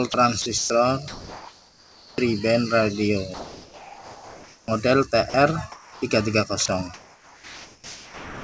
transistor 3 band radio model TR 330